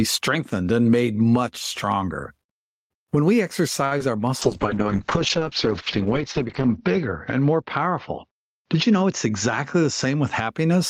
strengthened and made much stronger. When we exercise our muscles by doing push ups or lifting weights, they become bigger and more powerful. Did you know it's exactly the same with happiness?